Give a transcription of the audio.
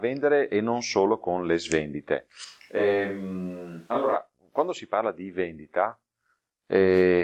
vendere e non solo con le svendite? Ehm, allora, quando si parla di vendita, eh,